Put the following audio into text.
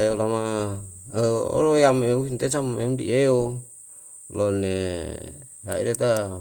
olama eo oro yam ehu intesa mo emdi eo, lon ne haere ta